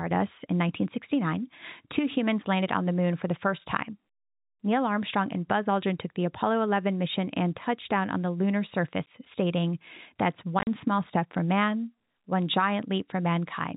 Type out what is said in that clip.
Stardust in 1969, two humans landed on the moon for the first time. Neil Armstrong and Buzz Aldrin took the Apollo 11 mission and touched down on the lunar surface, stating, That's one small step for man, one giant leap for mankind.